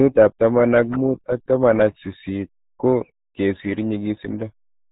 ap taman ak mut ak taman ak sisitkeiti ko kagesiir nyigisindo